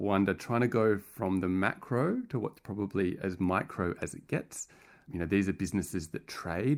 wonder trying to go from the macro to what's probably as micro as it gets. You know, these are businesses that trade